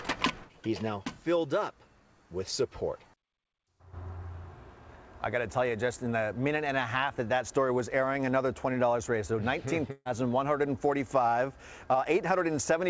He's now filled up with support. I got to tell you, just in the minute and a half that that story was airing, another $20 raised. So 19,145, uh, 875